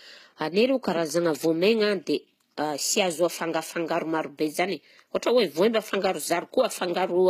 Anay rô karazagna voamaigna dia sy azo afangafangaro marobe zany, ohatra hoe voemba afangaro zaricot, afangaro